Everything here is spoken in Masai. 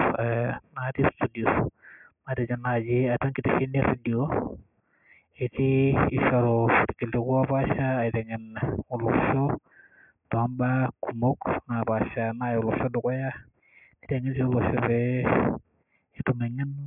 eh, natii studio eh matejo naaji atua enkitesheni errendio etii ishoru irkiliku opaasha aiteng'en olosho tombaa kumok napaasha naya olosho dukuya niteng'en sii olosho pee etum eng'eno